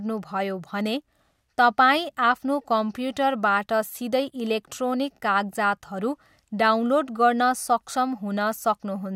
पार्नुभयो भने, तपाईँ आफ्नो कम्प्युटरबाट सिधै इलेक्ट्रोनिक कागजातहरू डाउनलोड गर्न सक्षम हुन सक्नुहुन्छ।